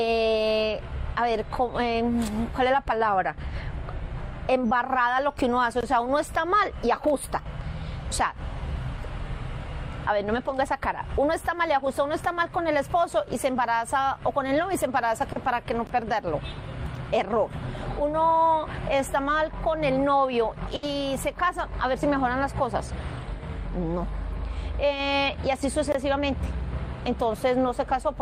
eh, a ver, eh, ¿cuál es la palabra? Embarrada lo que uno hace, o sea, uno está mal y ajusta. O sea, a ver, no me ponga esa cara. Uno está mal y ajusta, uno está mal con el esposo y se embaraza, o con el novio y se embaraza que para que no perderlo error. Uno está mal con el novio y se casa a ver si mejoran las cosas. No. Eh, y así sucesivamente. Entonces no se casó